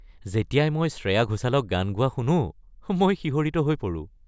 যেতিয়াই মই শ্ৰেয়া ঘোচালক গান গোৱা শুনো, মই শিহৰিত হৈ পৰোঁ।